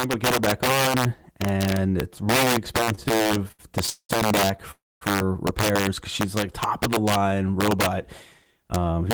able to get her back on and it's really expensive to send back for repairs because she's like top of the line robot um, if you